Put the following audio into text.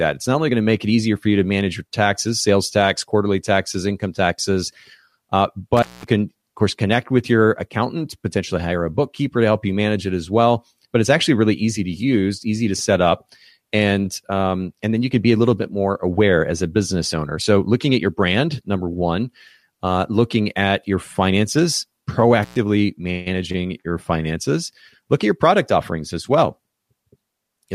that. It's not only going to make it easier for you to manage your taxes, sales tax, quarterly taxes, income taxes, uh, but can, of course, connect with your accountant, potentially hire a bookkeeper to help you manage it as well. But it's actually really easy to use, easy to set up. And um, and then you can be a little bit more aware as a business owner. So looking at your brand, number one, uh, looking at your finances, proactively managing your finances. Look at your product offerings as well. Is